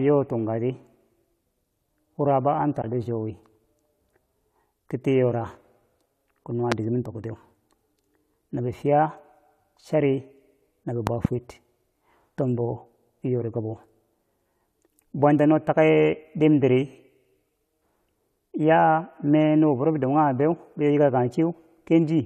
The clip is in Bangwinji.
ayo tungkati wura bou an twaltichowi ki tii yora kom nuwa dike ma toktiyeu, nibi fiya chare na bwefud tombou yori kabo bwetano take ditiri ya me nubo buro bidon kangha beu bou yo yika kanye chiyeu kenchi